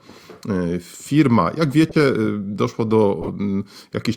E, firma. Jak wiecie, e, doszło do mm, jakiś